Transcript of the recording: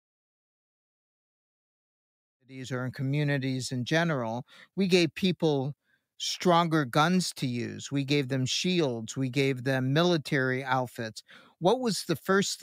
family interventions in poor communities or in communities in general, we gave people stronger guns to use. We gave them shields. We gave them military outfits. What was the first